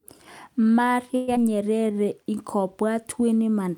Marria Nyerere inkobwat Winnie